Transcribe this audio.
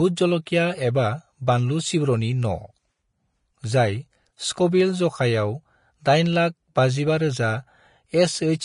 ज'ल'किया एबा बानलु सिब्र'नि न', जाय स्क'विल ज'खायाव 855,000